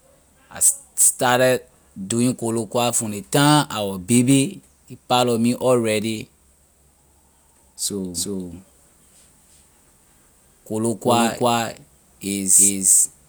I started doing koloqua from ley time I was baby a part lor me already so koloqua is